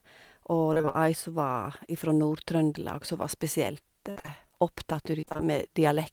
Og det var ei som var ifra Nord-Trøndelag som var spesielt opptatt av dette med dialekter.